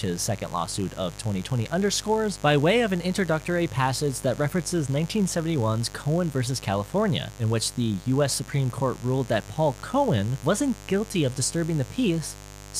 his second lawsuit of 2020 underscores by way of an introductory passage that references 1971's Cohen versus California, in which the U.S. Supreme Court ruled that Paul Cohen wasn't guilty of disturbing the peace